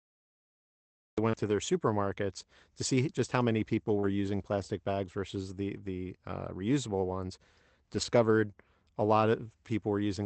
went to their supermarkets to see just how many people were using plastic bags versus the the uh, reusable ones. Discovered a lot of people were using